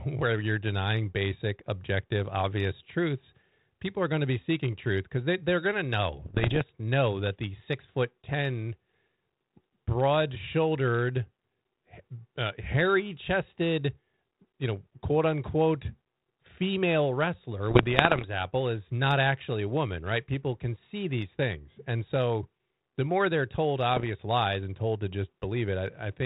where you're denying basic, objective, obvious truths, people are going to be seeking truth because they, they're going to know. They just know that the six foot 10, broad shouldered, uh, hairy chested, you know, quote unquote, female wrestler with the Adam's apple is not actually a woman, right? People can see these things. And so the more they're told obvious lies and told to just believe it, I, I